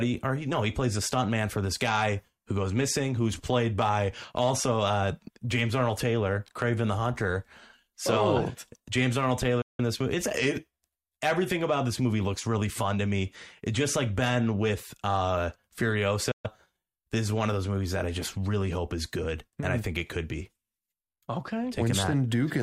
or he, no he plays a stuntman for this guy who goes missing, who's played by also uh, James Arnold Taylor, Kraven the Hunter. So oh. James Arnold Taylor's this movie. It's it, everything about this movie looks really fun to me. It just like Ben with uh, Furiosa this is one of those movies that I just really hope is good, and I hmm. think it could be. Okay. Taking Winston that. Duke in